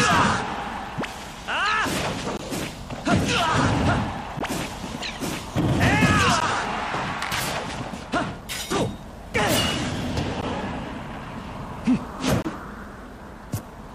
Hmm.